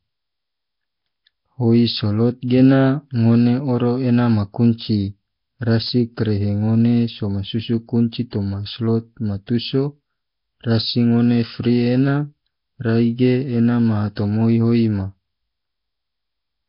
Hoi salot gena ngone oro ena ma kunci, rasi karehe ngone so masusu kunci toma slot ma tuso, rasi ngone fri ena rai ge ena ma tomoi hoi ma.